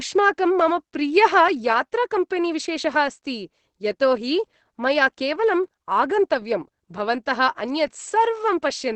युष्माकं मम प्रियः यात्राकम्पेनीविशेषः अस्ति, यतोहि मया केवलम् आगन्तव्यम्, भवन्तः अन्यत् सर्वं पश्यन्ति।